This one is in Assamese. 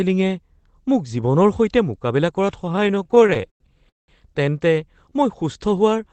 মোক জীৱনৰ সৈতে মোকাবিলা কৰাত সহায় নকৰে তেন্তে মই সুস্থ হোৱাৰ